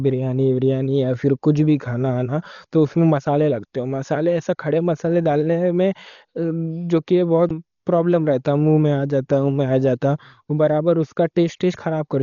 بریانی بریانی یا پھر کچھ بھی کھانا آنا، تو اس میں مسالے لگتے۔ مسالے ایسا، کھڑے مسالے ڈالنے میں جو کہ بہت پرابلم رہتا، مو میں آ جاتا آ جاتا۔ وہ برابر اس کا ٹیسٹ ٹیسٹ خراب کر